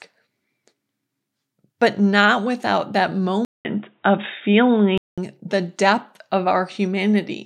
but not without that moment of feeling the depth of our humanity